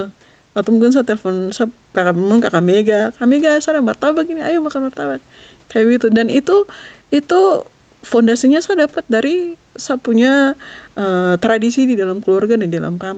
atau mungkin sa telpon sa pu kaka mega ka mega sa ada martabak ini ayo makan martabak kaya begitu dan itu itu fondasinya sa dapat dari sa punya tradisi di dalam keluarga dan di dalam